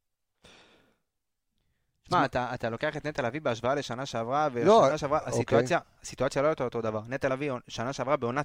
תשמע, אתה, אתה לוקח את נטע לביא בהשוואה לשנה שעברה, ושנה לא, שעברה, אוקיי. הסיטואציה, אוקיי. הסיטואציה לא הייתה אותו דבר. נטע לביא, שנה שעברה בעונת